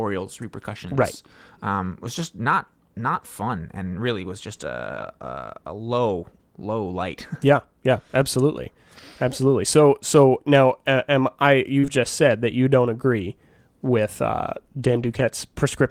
Orioles repercussions, right, um, was just not not fun and really was just a, a, a low low light. yeah, yeah, absolutely, absolutely. So, so now, uh, am I? You've just said that you don't agree with uh, Dan Duquette's prescription